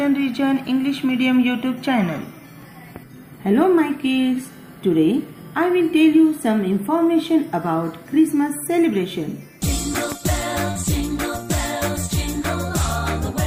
Region English Medium YouTube channel. Hello my kids. Today I will tell you some information about Christmas celebration.